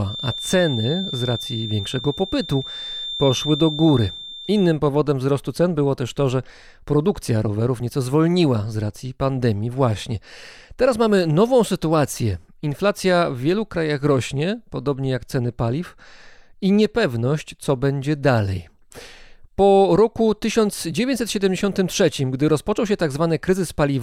a ceny, z racji większego popytu, poszły do góry. Innym powodem wzrostu cen było też to, że produkcja rowerów nieco zwolniła z racji pandemii, właśnie. Teraz mamy nową sytuację. Inflacja w wielu krajach rośnie, podobnie jak ceny paliw, i niepewność, co będzie dalej. Po roku 1973, gdy rozpoczął się tzw. Tak kryzys